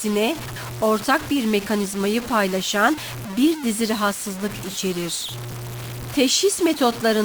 Aksine ortak bir mekanizmayı paylaşan bir dizi rahatsızlık içerir. Teşhis metotlarındaki